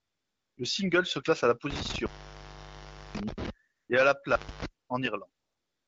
Le single se classe à la et la place en Irlande.